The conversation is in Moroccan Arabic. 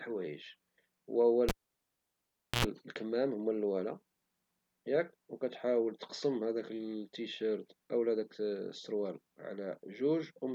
الحوايج هو أولا الكمام هما الأول ياك، وكتحاول تقسم هداك التيشيرت أو داك السروال على جوج ومن